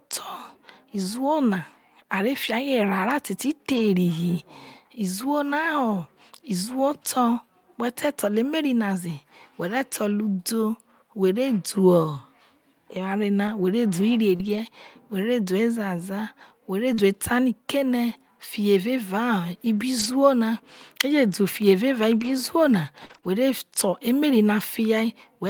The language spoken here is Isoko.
oto are fia ho era re a te ti ther i hi iziwo na ho iziwo oto whe te to lo emiri na ze where to udo where duo eware na were duo irerie were duo ezaza were duo etani ke ne fio eve vao ibizi wo na we je du fio evevao ubiziwo na were to emeri ne fia we